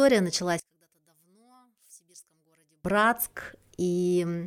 началась когда-то давно в сибирском городе Братск, и